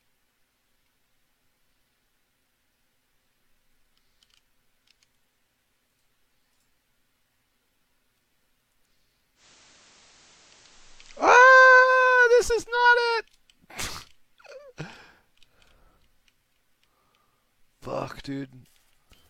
this is not it! Fuck, dude.